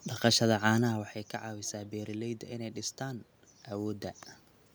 Dhaqashada caanaha waxay ka caawisaa beeralayda inay dhistaan ??awoodda.